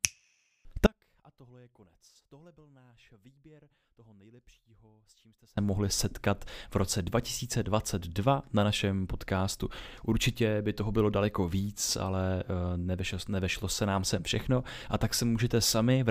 mohli setkat v roce 2022 na našem podcastu. Určitě by toho bylo daleko víc, ale eh, nevešlo, nevešlo se nám sem všechno a tak se můžete sami